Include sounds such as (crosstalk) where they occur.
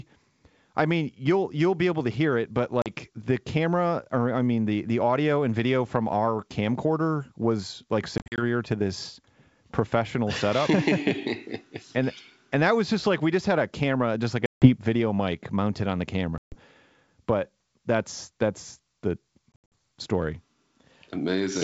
I mean you'll you'll be able to hear it but like the camera or I mean the the audio and video from our camcorder was like superior to this professional setup. (laughs) and and that was just like we just had a camera just like cheap video mic mounted on the camera. But that's that's the story. Amazing.